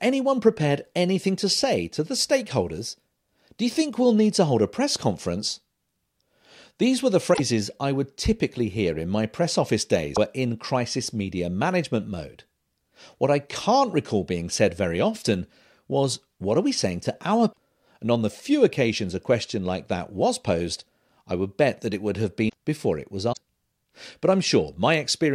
anyone prepared anything to say to the stakeholders? Do you think we'll need to hold a press conference? These were the phrases I would typically hear in my press office days were in crisis media management mode. What I can't recall being said very often was, What are we saying to our and on the few occasions a question like that was posed, I would bet that it would have been before it was But I'm sure my experience